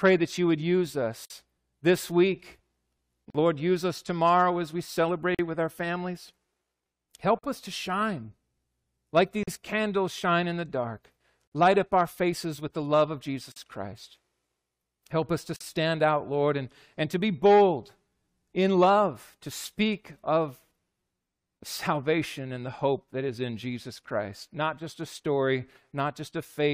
pray that you would use us this week. Lord, use us tomorrow as we celebrate with our families. Help us to shine like these candles shine in the dark, light up our faces with the love of Jesus Christ. Help us to stand out, Lord, and, and to be bold in love, to speak of salvation and the hope that is in Jesus Christ. Not just a story, not just a faith